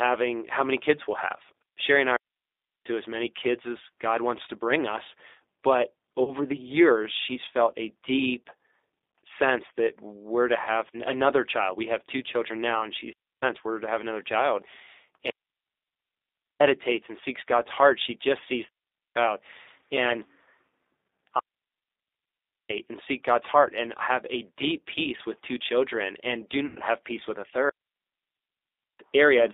having how many kids we'll have. Sherry and I to as many kids as God wants to bring us, but over the years, she's felt a deep sense that we're to have another child. We have two children now, and she's sense we're to have another child. meditates and seeks God's heart, she just sees child. And I meditate and seek God's heart and have a deep peace with two children and do not have peace with a third. area. Mm-hmm. It's